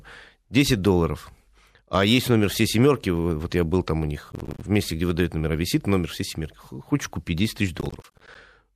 10 долларов, а есть номер все семерки, вот я был там у них, в месте, где выдают номера, висит номер все семерки. Хочешь купить 10 тысяч долларов.